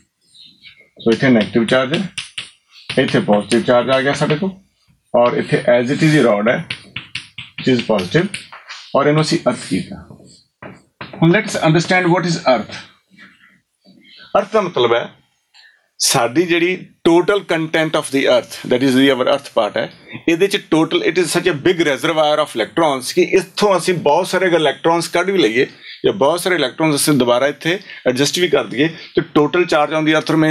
ਸੋ ਇੱਥੇ negative charge ਹੈ ਇੱਥੇ ਪੋਜ਼ਿਟਿਵ ਚਾਰਜ ਆ ਗਿਆ ਸਾਡੇ ਕੋਲ ਔਰ ਇੱਥੇ ਐਜ਼ ਇਟ ਇਜ਼ ਹੀ ਰੋਡ ਹੈ it is positive or NOC Earth Gita. ਹੁਣ let's understand what is earth earth ਦਾ ਮਤਲਬ ਹੈ ਸਾਡੀ ਜਿਹੜੀ total content of the earth that is the our earth part ਹੈ ਇਹਦੇ ਚ total it is such a big reservoir of electrons ਕਿ ਇੱਥੋਂ ਅਸੀਂ ਬਹੁਤ ਸਾਰੇ ਇਲੈਕਟ੍ਰੋਨਸ ਕੱਢ ਵੀ ਲਈਏ ਜਾਂ ਬਹੁਤ ਸਾਰੇ ਇਲੈਕਟ੍ਰੋਨਸ ਅਸੀਂ ਦੁਬਾਰਾ ਇੱਥੇ ਐਡਜਸਟ ਵੀ ਕਰ ਦਈਏ ਤੇ total charge on the earth remains